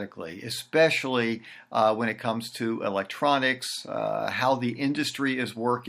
especially uh, when it comes to electronics, uh, how the industry is working.